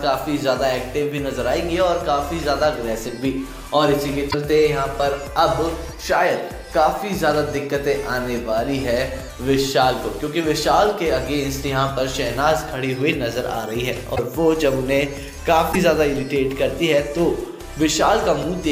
काफ़ी ज़्यादा एक्टिव भी नज़र आएगी और काफ़ी ज़्यादा अग्रेसिव भी और इसी के चलते यहाँ पर अब शायद काफ़ी ज़्यादा दिक्कतें आने वाली है विशाल को क्योंकि विशाल के अगेंस्ट यहाँ पर शहनाज खड़ी हुई नज़र आ रही है और वो जब उन्हें काफ़ी ज़्यादा इरिटेट करती है तो विशाल का मुंह